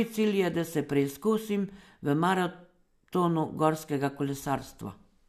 cilj je, da se preizkusim v maratonu gorskega kolesarstva.